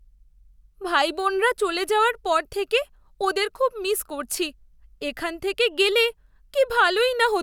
ভাইবোনরা চলে যাওয়ার পর থেকে ওদের খুব মিস করছি। এখানে থেকে গেলে কি ভালোই না